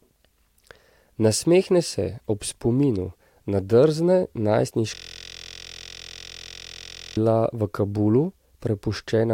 Nasmehne se ob spominu na drzne najstniške bila v Kabulu prepuščena